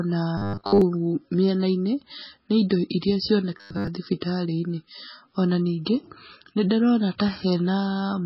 kũu mĩena-inĩ, nĩ indo iria cionekaga thibitarĩ-inĩ. Ona ningĩ nĩndĩrona ta hena